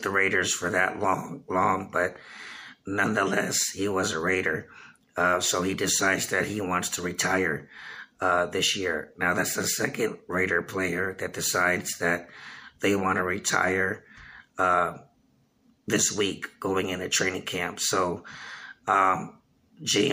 the Raiders for that long, long, but nonetheless, he was a Raider. Uh, so he decides that he wants to retire uh, this year. Now, that's the second Raider player that decides that they want to retire uh, this week going into training camp. So um, James